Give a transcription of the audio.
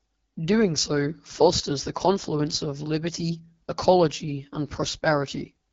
Doing so fosters the confluence of liberty, ecology, and prosperity.